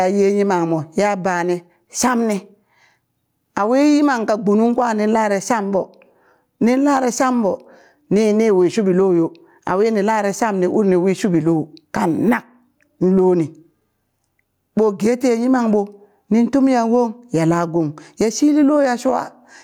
ye yimangmo ya bani sham ni awi yimam ka gbunung kwa ni lare shamɓo ni lare shamɓo ni ni wi shuɓi loyo, a wi ni lare sham ni uri niwi shuɓi lo kanak loni ɓo getiye yimamɓo, nin tumyan wong ya la gong ya shili loya shua